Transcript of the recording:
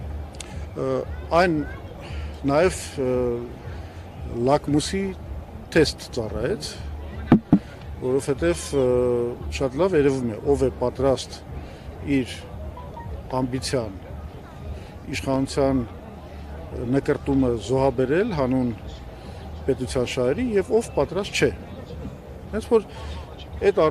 այն նաև լակմուսի տեստ ծառայեց, որովհետև շատ լավ երևում է ով է պատրաստ իր ամբիցիան իշխանության նկարտումը զոհաբերել հանուն պետության շահերի եւ ով պատրաստ չէ։ Հենց որ այդ